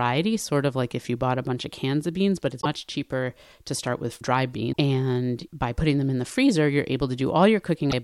variety, sort of like if you bought a bunch of cans of beans, but it's much cheaper to start with dry beans. And by putting them in the freezer, you're able to do all your cooking day,